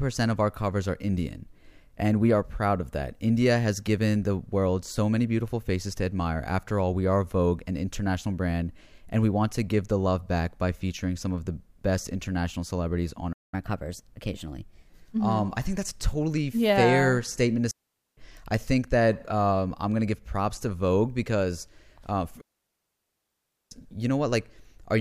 of our covers are Indian. And we are proud of that. India has given the world so many beautiful faces to admire. After all, we are Vogue, an international brand, and we want to give the love back by featuring some of the best international celebrities on our covers occasionally. Mm-hmm. Um, I think that's a totally yeah. fair statement to I think that um, I'm going to give props to Vogue because – uh, you know what? Like, are